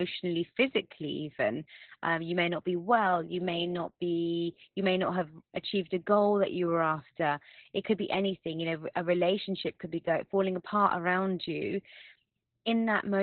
emotionally, physically, even. Um, you may not be well. You may not be, you may not have achieved a goal that you were after. It could be anything. You know, a relationship could be going, falling apart around you. In that